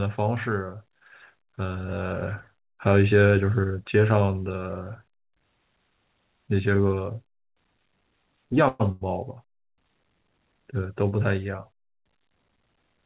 的方式，呃，还有一些就是街上的那些个样貌吧，对，都不太一样。